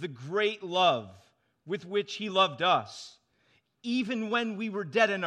the great love with which He loved us, even when we were dead in